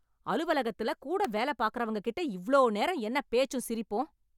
அலுவலகத்தில கூட வேல பாக்கிறவங்ககிட்ட இவ்ளோ நேரம் என்ன பேச்சும் சிரிப்பும்?